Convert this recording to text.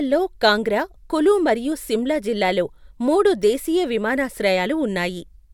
కాంగ్రా, కులు మరియు సిమ్లా జిల్లాల్లో మూడు దేశీయ విమానాశ్రయాలు ఉన్నాయి.